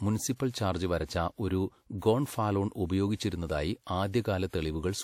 municipal charge വരച്ച ഒരു gonfalon ഉപയോഗിച്ചിരുന്നതായി ആദ്യകാല തെളിവുകൾ